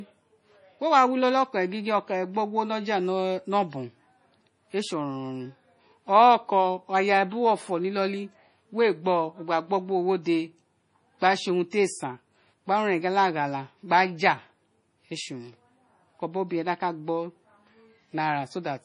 wéè wa wi oil oko re gingin ọkọ rẹ gbo yin wo na ja ni ọbọn ee sé ọrọn aya rebi uwa ni inoli wee gbo wo gba gbo wo wo ode gba sé unu ti éè san gba ren uren ghala ghala gba sé urun ti ee san gba ja ee se urun oko so that